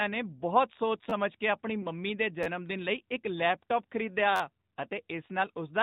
ਨੇ ਬਹੁਤ ਸੋਚ ਸਮਝ ਕੇ ਆਪਣੀ ਮੰਮੀ ਦੇ ਜਨਮਦਿਨ ਲਈ ਇੱਕ ਲੈਪਟਾਪ ਖ਼ਰੀਦਿਆ ਅਤੇ ਇਸ ਨਾਲ ਉਸ ਦਾ